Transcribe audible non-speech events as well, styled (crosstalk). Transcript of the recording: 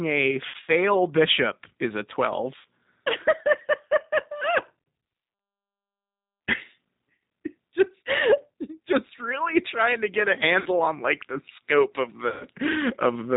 a fail bishop is a 12. (laughs) Just (laughs) just really trying to get a handle on like the scope of the of the